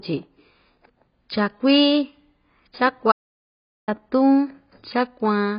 cha kuii cha kuaꞌa tuun cha kuan